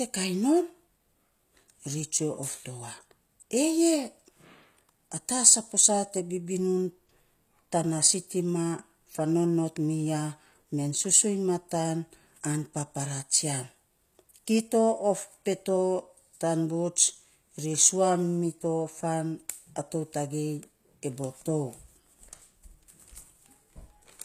te kain non?" Ri tsue of towa, "eyei! Ataa saposa te bibiun, tana sitima, fa nonot miya men susuiny matan an paparaa tsian, kito of peta, tan buts, ri sua mito fan, a tou tagei e botou.